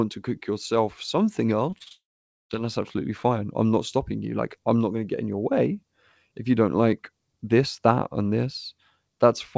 to cook yourself something else, then that's absolutely fine. I'm not stopping you. Like I'm not gonna get in your way. If you don't like this, that, and this, that's